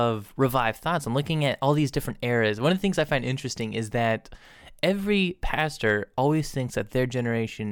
love Revived Thoughts, I'm looking at all these different eras. One of the things I find interesting is that every pastor always thinks that their generation